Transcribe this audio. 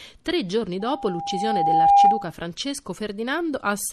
Tre giorni dopo l'uccisione dell'arciduca Francesco Ferdinando a